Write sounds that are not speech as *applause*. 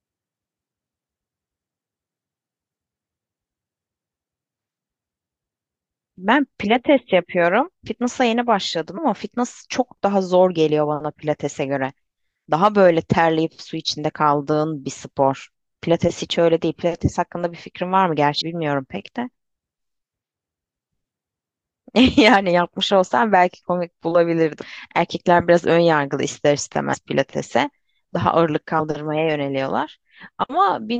Ben pilates yapıyorum. Fitness'a yeni başladım ama fitness çok daha zor geliyor bana pilates'e göre. Daha böyle terleyip su içinde kaldığın bir spor. Pilates hiç öyle değil. Pilates hakkında bir fikrin var mı? Gerçi bilmiyorum pek de. *laughs* Yani yapmış olsam belki komik bulabilirdim. Erkekler biraz ön yargılı ister istemez pilatese. Daha ağırlık kaldırmaya yöneliyorlar. Ama